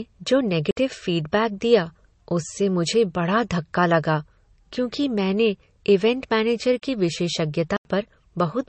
जो negative feedback दिया उससे मुझे बड़ धक्का लगा, क्योंकि मैंने इवैंट मैनेजर की विशेषज्ञता पर बहुत